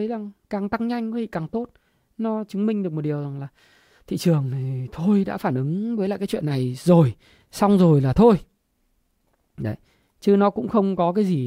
rằng càng tăng nhanh thì càng tốt nó chứng minh được một điều rằng là thị trường này thôi đã phản ứng với lại cái chuyện này rồi xong rồi là thôi đấy chứ nó cũng không có cái gì